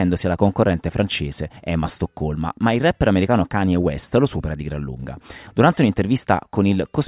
alla concorrente francese Emma Stoccolma, ma il rapper americano Kanye West lo supera di gran lunga. Durante un'intervista con il